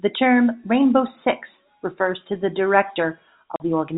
The term "Rainbow Six" refers to the director of the